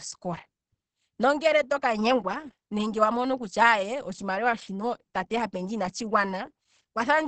koskola, nongele owa kamona kutya otshimaliwa handi kupe inatshi gwana, kwathandje